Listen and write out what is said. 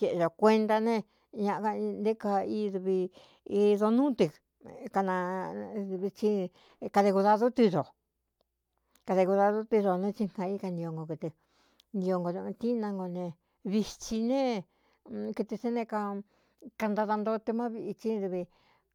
iseꞌe do kuenta ne ñaꞌ ka nté ka i dɨvi īdo núu tɨvi tsi kade udadú tɨ do kade kudadú tɨ́ do ne tsi na i kantio ngo kɨtɨ ntio ngo ɨ ɨtíina ngo ne vitsi ne kɨtɨ sé ne ka kantada ntoo tɨ má vitsí dɨvi